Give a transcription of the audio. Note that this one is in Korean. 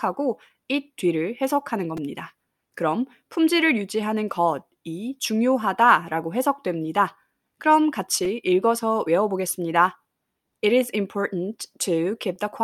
해석하고 it 뒤를 해석하는 겁니다. 그럼 품질을 유지하는 것이 중요하다라고 해석됩니다. 그럼 같이 읽어서 외워보겠습니다. It is important to keep the